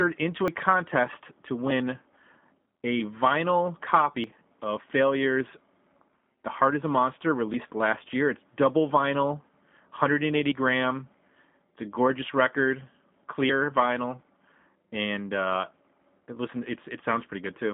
into a contest to win a vinyl copy of Failure's The Heart is a Monster released last year. It's double vinyl, 180 gram. It's a gorgeous record, clear vinyl. And uh, listen, it's it sounds pretty good too.